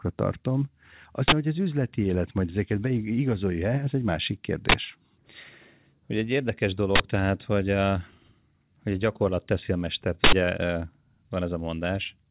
tartom. Aztán, hogy az üzleti élet majd ezeket beigazolja-e, ez egy másik kérdés. Ugye egy érdekes dolog, tehát, hogy a, eh, hogy a gyakorlat teszi a mestert, ugye eh, van ez a mondás,